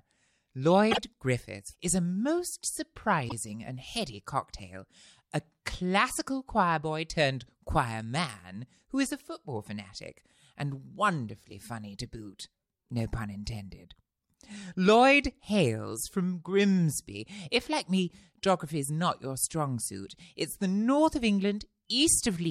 Lloyd Griffith is a most surprising and heady cocktail, a classical choir boy turned choir man who is a football fanatic and wonderfully funny to boot. No pun intended. Lloyd hails from Grimsby. If, like me, geography is not your strong suit, it's the north of England, east of